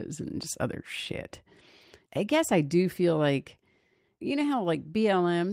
is, and just other shit. I guess I do feel like, you know, how like BLM,